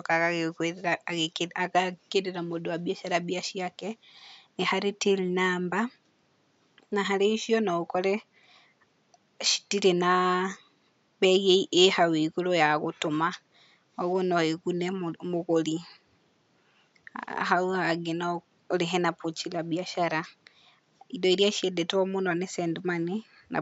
agagwĩthĩ aga agekĩrĩra mũndũ wa biacara mbia ciake, nĩharĩ till number, na harĩ icio noũkore, citirĩ na mbei ĩ hau igũrũ ya gũtũma ũguo noĩgune mũgũri, hau hangĩ noũrĩhe na pochi la biashara, indo iria ciendetwo mũno nĩ send money, na